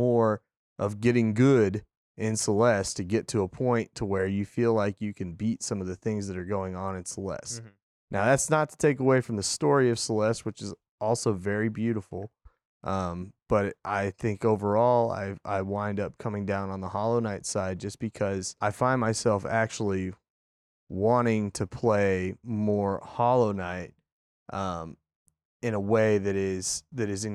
more of getting good in Celeste to get to a point to where you feel like you can beat some of the things that are going on in Celeste. Mm-hmm. Now, that's not to take away from the story of Celeste, which is also very beautiful. Um, but I think overall I I wind up coming down on the Hollow Knight side just because I find myself actually wanting to play more Hollow Knight um, in a way that is that is